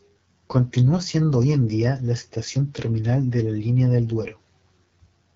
Continúa siendo hoy en día la estación terminal de la Línea del Duero.